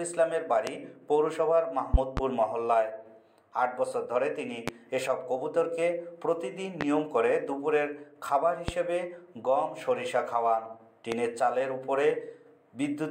ইসলামের বাড়ি পৌরসভার মাহমুদপুর মহল্লায় আট বছর ধরে তিনি এসব কবুতরকে প্রতিদিন নিয়ম করে দুপুরের খাবার হিসেবে গম সরিষা খাওয়ান টিনের চালের উপরে বিদ্যুতের